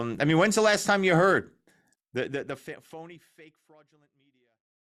I mean, when's the last time you heard the, the, the phony, fake, fraudulent media